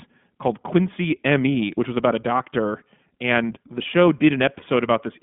called Quincy M.E., which was about a doctor. And the show did an episode about this